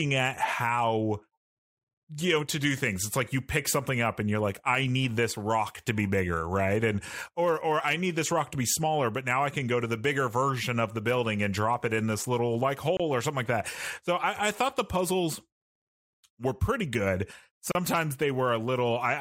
at how, you know, to do things. It's like you pick something up and you're like, I need this rock to be bigger, right? And, or, or I need this rock to be smaller, but now I can go to the bigger version of the building and drop it in this little like hole or something like that. So I, I thought the puzzles were pretty good sometimes they were a little I,